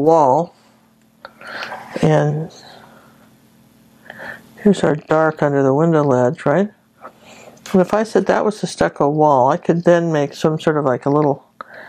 wall. And here's our dark under the window ledge, right? if I said that was the stucco wall, I could then make some sort of like a little,